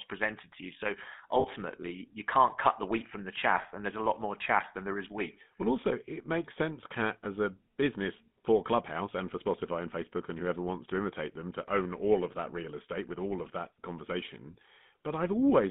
presented to you. So ultimately, you can't cut the wheat from the chaff, and there's a lot more chaff than there is wheat. Well, also, it makes sense, Cat, as a business for Clubhouse and for Spotify and Facebook and whoever wants to imitate them to own all of that real estate with all of that conversation. But I've always